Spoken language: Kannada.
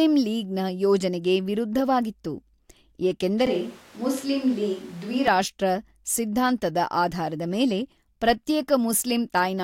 ಲೀಗ್‌ನ ಯೋಜನೆಗೆ ವಿರುದ್ಧವಾಗಿತ್ತು, ಏಕೆಂದರೆ ಮುಸ್ಲಿಂ ಲೀಗ್‌ ದ್ವಿ-ರಾಷ್ಟ್ರ ಸಿದ್ಧಾಂತದ ಆಧಾರದ ಮೇಲೆ ಪ್ರತ್ಯೇಕ ಮುಸ್ಲಿಂ ತಾಯ್ನಾಡಿನ